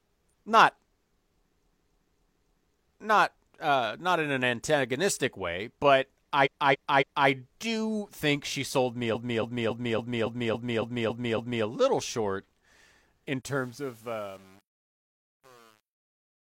not not uh, not in an antagonistic way, but I do think she sold me a little short in terms of um, her